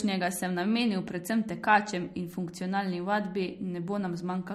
Letošnjega sem namenil predvsem tekačem in funkcionalni vadbi, ne bo nam zmanjkalo